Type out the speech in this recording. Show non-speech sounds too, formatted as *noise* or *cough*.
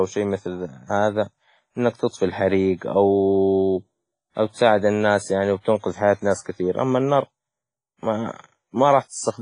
أو شي مثل ذ- هذا، انك تطفي الحريق، أو تساعد الناس يعني، وتنقذ حياة ناس كثيرة، أما النار، م *hesitation* ما راح تستخدمها